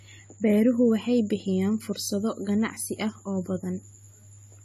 Beeruhu waxay bixiyaan fursado ganacsi oo badan.